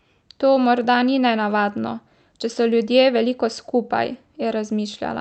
To morda ni nenavadno, če so ljudje veliko skupaj, je razmišljala.